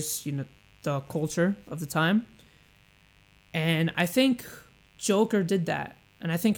you know, the culture of the time. And I think Joker did that. And I think